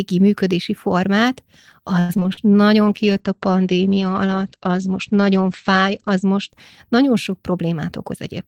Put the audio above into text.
régi működési formát, az most nagyon kijött a pandémia alatt, az most nagyon fáj, az most nagyon sok problémát okoz egyébként.